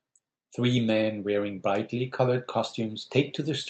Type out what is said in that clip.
Three men wearing brightly colored costumes take to the